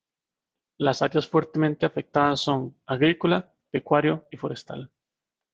Las áreas fuertemente afectadas son: agrícola, pecuario y forestal.